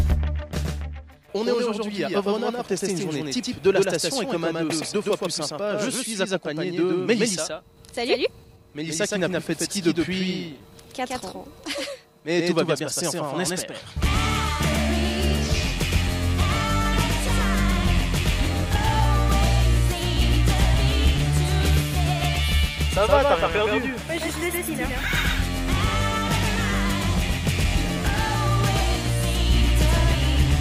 On est aujourd'hui à Ovrona pour tester une journée type de la station et comme à deux, c'est deux fois plus sympa, je suis accompagné de Mélissa. Salut Mélissa qui n'a plus fait de ski depuis... 4 ans. Mais tout va bien se passer, enfin on espère. Ça va, t'as rien perdu Ouais, juste le style. Hein.